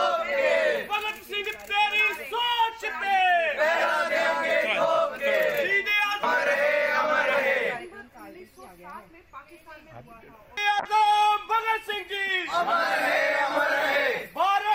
अमर है